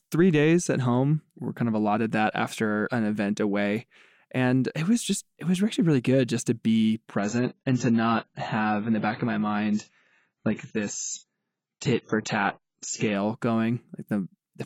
three days at home. We're kind of allotted that after an event away. And it was just, it was actually really good just to be present and to not have in the back of my mind like this tit for tat scale going. Like the if